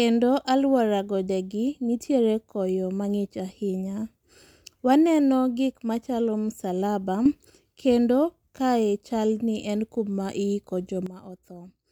kendo alwora godegi nitiere koyo mang'ich ahinya. Waneno gik machalo musalaba, kendo kae chal ni en kuma iiko joma othoo.